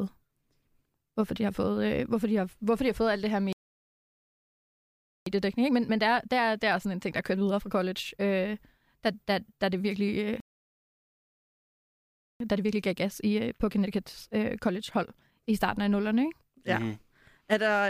hvorfor de har fået, øh, hvorfor de har, hvorfor de har fået alt det her mediedækning. Ikke? Men, men der, der, der er sådan en ting, der er kørt videre fra college, øh, der, der, der, det virkelig, øh, der det virkelig gav gas i, øh, på Connecticut øh, College-hold i starten af nullerne. Ikke? Ja. Mhm. Er der,